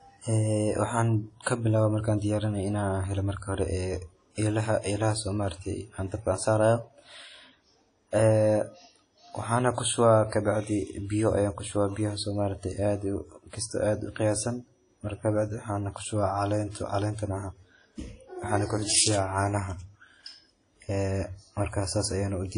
Ee waxan kabilawe markan diyaarinayo inan helo marka hore ee elaha, elahaas oo ma aragte an dabka sarayo ee waxana kushuba kabacdi biyo ayan kushuba, biyahaas ma aragte kisto aad u qiyaasan marka bacdi waxan kushuba caleen, caleenta waxana kuxijisiya caanaha ee marka sas ayana